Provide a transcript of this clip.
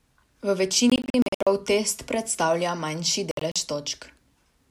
V večini primerov test predstavlja manjši delež točk.